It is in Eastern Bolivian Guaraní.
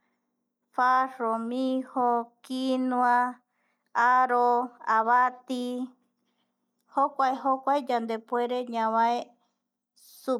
farro, mirro, quinua, aro, avati, jokua, jokua yandepuere ñavae supe